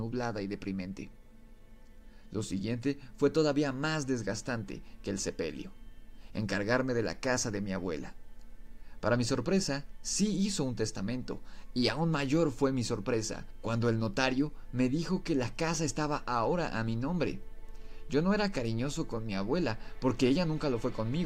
nublada y deprimente. Lo siguiente fue todavía más desgastante que el sepelio, encargarme de la casa de mi abuela. Para mi sorpresa, sí hizo un testamento, y aún mayor fue mi sorpresa cuando el notario me dijo que la casa estaba ahora a mi nombre. Yo no era cariñoso con mi abuela, porque ella nunca lo fue conmigo,